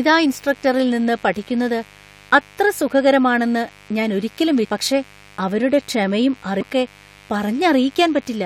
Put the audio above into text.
ഇൻസ്ട്രക്ടറിൽ നിന്ന് പഠിക്കുന്നത് അത്ര സുഖകരമാണെന്ന് ഞാൻ ഒരിക്കലും പക്ഷേ അവരുടെ ക്ഷമയും അറിവുമൊക്കെ പറഞ്ഞറിയിക്കാൻ പറ്റില്ല.